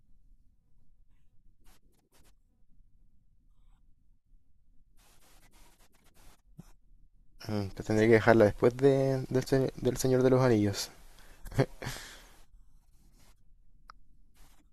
Mm, te tendré que dejarla después de, del, se- del Señor de los Anillos.